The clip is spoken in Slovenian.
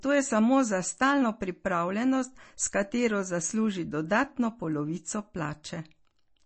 to je samo za stalno pripravljenost, s katero zasluži dodatno polovico plače.